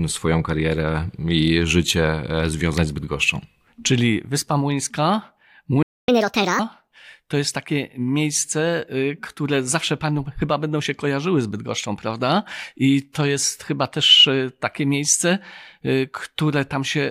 swoją karierę i życie związać z Bydgoszczą. Czyli Wyspa Młyńska, Młyny Rotera, to jest takie miejsce, y, które zawsze panu chyba będą się kojarzyły z Bydgoszczą, prawda? I to jest chyba też y, takie miejsce, y, które tam się